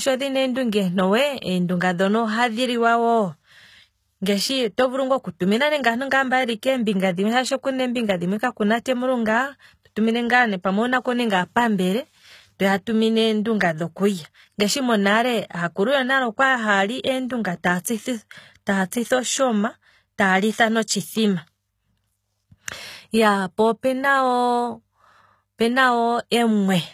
odhina eendunga eentowe, eendunga dhono ohadhi liwa wo, ngaashi oto vulu oku tumina nande okeembinga dhimwe shaashi opena eembinga dhimwe kaku natsha em'lunga, totumine ngaa pamwe owunako nande aapambele toya tumine eendunga dhokulya, ngaashi monale, aakulu yonale okwali haya li eendunga taa tsitha taa tsitha oshoma taya litha notshithima, po opena wo em'we,